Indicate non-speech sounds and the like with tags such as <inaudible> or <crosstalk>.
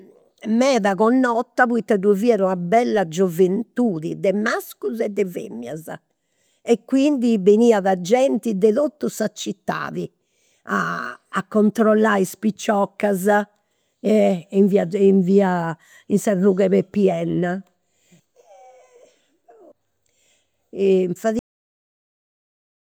<hesitation> meda connota poita ddoi fiat una bella gioventudi, de mascus e de feminas. E quindi beniat genti de totu sa citadi a a controllai is piciocas in via <hesitation> in via, in sa ruga 'e Pepi Enna. <noise> Fadiaus